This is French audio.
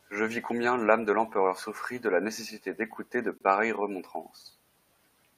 Je vis combien l'âme de l'empereur souffrit de la nécessité d'écouter de pareilles remontrances.